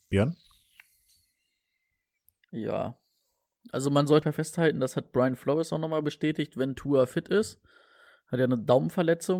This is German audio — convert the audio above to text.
Björn? Ja. Also man sollte Fall festhalten, das hat Brian Flores auch nochmal bestätigt, wenn Tua fit ist, hat er eine Daumenverletzung